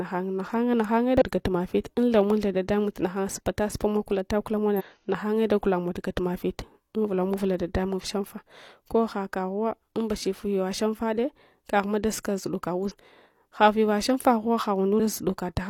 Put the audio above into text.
danaghanye nagh ai ye gatuma fite unthamuntha dadamung naghan supatasupamow gulatakulamow na naghanye dagulamow gatumafite unvulamavula ɗaɗamungfiwa shamfah koghe kaghuwa un mba fiwa shamfade kaghma dasunke zuduka uzang ghafita ashamfaghuwa agha’undunda daz zuduka tagha